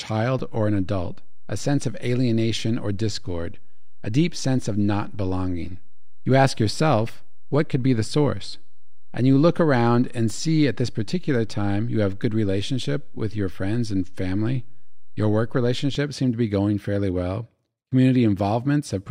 child or an adult, a sense of alienation or discord, a deep sense of not belonging? You ask yourself, what could be the source? And you look around and see at this particular time you have good relationship with your friends and family. Your work relationships seem to be going fairly well. Community involvements have